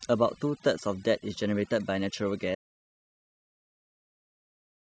about two thirds of that is generated by natural gas